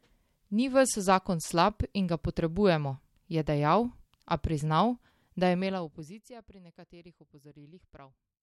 Ni ves zakon slab in ga potrebujemo, je dejal, a priznal, da je imela opozicija pri nekaterih opozorilih prav.